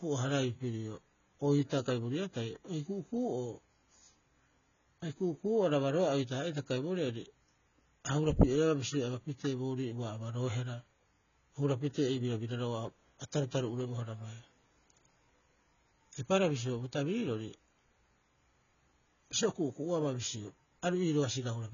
pu'aharaiiu pirio oitaa kai bo riatai. Ei ku'uku'u'oo, ei ku'uku'u'oo arabaroea oitaa'ita kai bo riari, a hurapi'ereba bisioi a bapitee boorii ua abaroehara, o hura pitee ei birabiraro'oo a tarutaru'urebohara bai. Eipareha bisio bo tabirirori bisio o ku'uku'uaba bisio, aru ii roasirao hura